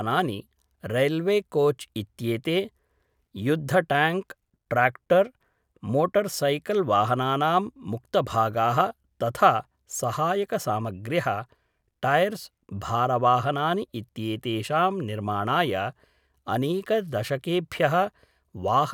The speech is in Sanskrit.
रैल्वेकोच् इत्येते, युद्धट्याङ्क्, ट्राक्टर्, मोटर्सैकल्वाहनानां मुक्तभागाः तथा सहायकसामग्र्यः, टैर्स्, भारवाहनानि इत्येतेषां निर्माणाय अनेकदशकेभ्यः